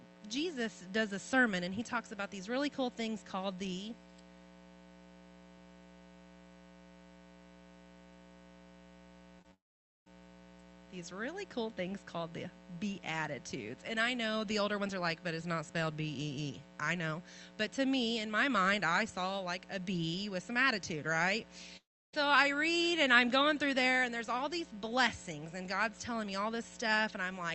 Jesus does a sermon and he talks about these really cool things called the these really cool things called the Beatitudes. And I know the older ones are like, but it's not spelled B E E. I know. But to me, in my mind, I saw like a B with some attitude, right? so I read and I'm going through there, and there's all these blessings, and God's telling me all this stuff. And I'm like,